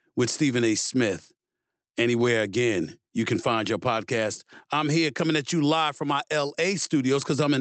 with Stephen A. Smith. Anywhere again, you can find your podcast. I'm here coming at you live from my LA studios because I'm in